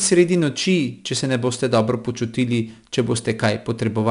sredi noči, če se ne boste dobro počutili, če boste kaj potrebovali!